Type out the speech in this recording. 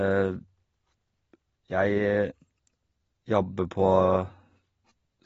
Jeg jobber på